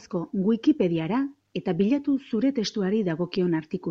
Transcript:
Wikipediara eta bilatu zure testuari dagokion artikulua.